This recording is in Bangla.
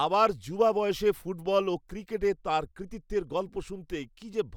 বাবার যুবা বয়সে ফুটবল ও ক্রিকেটে তাঁর কৃতিত্বের গল্প শুনতে কি যে